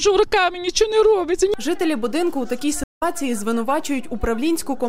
що роками нічого не робиться. Жителі будинку у такій ситуації звинувачують управлінську